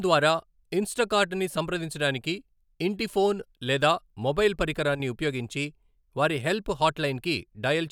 ద్వారా ఇంస్టాకార్ట్ ని సంప్రదించడానికి, ఇంటి ఫోన్ లేదా మొబైల్ పరికరాన్ని ఉపయోగించి వారి హెల్ప్ హాట్లైన్కి డయల్